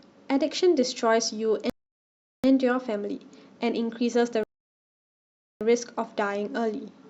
addiction destroys you and your family and increases the risk of dying early